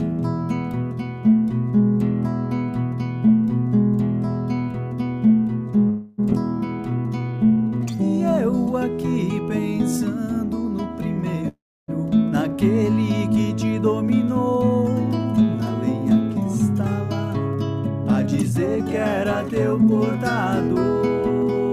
aquele que te dominou na lenha que estava a dizer que era teu portador.